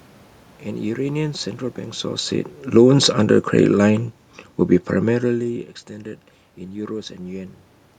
an Iranian central bank source said loans under the credit line would be primarily extended in euros and yuan